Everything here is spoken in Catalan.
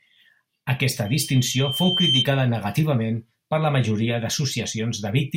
Aquesta distinció fou criticada negativament per la majoria d'associacions de